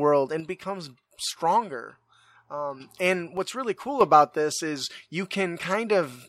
world and becomes stronger. Um, and what's really cool about this is you can kind of